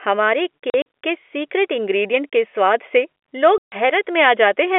हमारे केक के secret ingredient के स्वाद से लोग हैरत में आ जाते